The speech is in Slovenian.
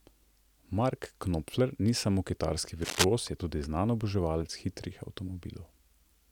Mark Knopfler ni samo kitarski virtuoz, je tudi znan oboževalec hitrih avtomobilov.